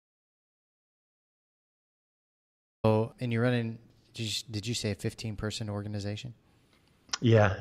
so, and you're running, did you, did you say a 15 person organization? Yeah,